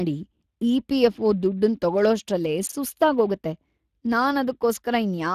ಮಾಡಿ ಇ.ಪಿ.ಎಫ್.ಒ. ದುಡ್ಡನ್ ತಗೊಳೋಷ್ಟ್ರಲ್ಲೇ ಸುಸ್ತಾಗೋಗತ್ತೆ, ನಾನದ್ಕೋಸ್ಕರ